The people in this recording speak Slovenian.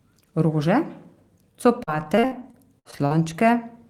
Rože, copate, slončke ...